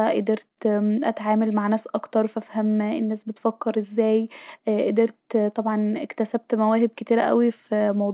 قدرت اتعامل مع ناس اكتر ف افهم الناس بتفكر ازاي قدرت طبعا اكتسبت مواهب كتيره اوي في موضوع